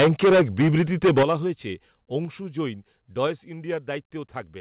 ব্যাঙ্কের এক বিবৃতিতে বলা হয়েছে, অংশু জৈন, ডয়েশ ইণ্ডিয়ার দায়িত্বেও থাকবেন